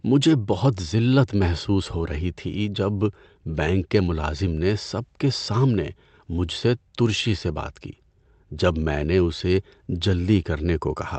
مجھے بہت ذلت محسوس ہو رہی تھی جب بینک کے ملازم نے سب کے سامنے مجھ سے ترشی سے بات کی جب میں نے اسے جلدی کرنے کو کہا۔